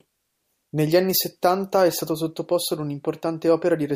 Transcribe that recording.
Negli anni settanta è stato sottoposto ad un'importante opera di